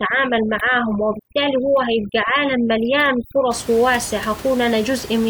أتعامل معاهم وبالتالي هو هيبقا عالم مليان فرص وواسع هكون أنا جزء